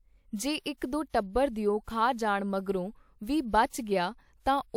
ਜੇ ਇੱਕ ਦੋ ਟੱਬਰ ਦਿਓ ਖਾ ਜਾਣ ਮਗਰੋਂ ਵੀ ਬਚ ਗਈਆਂ ਤਾਂ